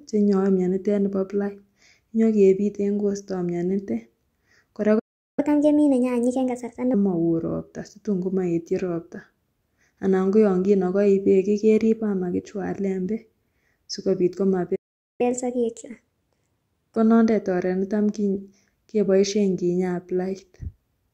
nye kebite ko isto mionitet, kora kocham kemine nyanyek eng kasarta ne mawon robta, situn ko maetyi robta, anan ko yo kinokoi bek ii keribe ama kichwalen bek, sikobit komabel sogek kwak, ko noton oret netam ke boisien kinyoen blight.